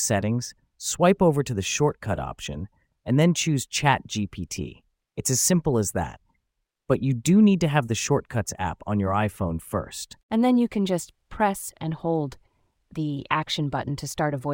settings, swipe over to the shortcut option, and then choose ChatGPT. It's as simple as that but you do need to have the Shortcuts app on your iPhone first. And then you can just press and hold the action button to start a voice